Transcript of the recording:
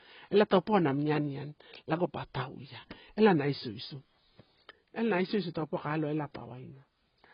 ela taupauwa amini aniani lago pa tavia ela na isuisu. ela na isuisu tapauwa pa aloa ela pa waina.